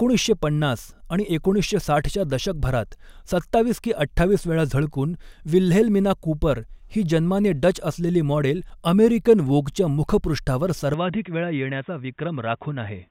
एकोणीसशे पन्नास आणि एकोणीसशे साठच्या दशकभरात सत्तावीस की अठ्ठावीस वेळा झळकून, विल्हेल्मिना कूपर ही जन्माने डच असलेली मॉडेल अमेरिकन वोगच्या मुखपृष्ठावर सर्वाधिक वेळा येण्याचा विक्रम राखून आहे.